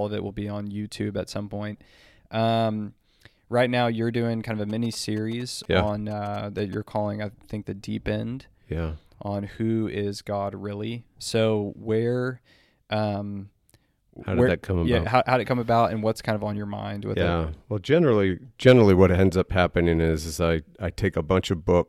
of it, will be on YouTube at some point. Um, right now, you're doing kind of a mini series yeah. on uh, that you're calling, I think, the Deep End. Yeah. On who is God really? So where. Um, how did where, that come about? Yeah, how, how did it come about, and what's kind of on your mind with yeah. it? Yeah, well, generally, generally, what ends up happening is, is I I take a bunch of